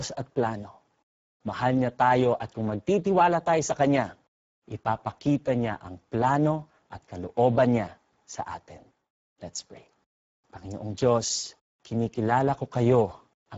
at plano. Mahal niya tayo at kung magtitiwala tayo sa Kanya, ipapakita niya ang plano at kalooban niya sa atin. Let's pray. Panginoong Diyos, kinikilala ko kayo ang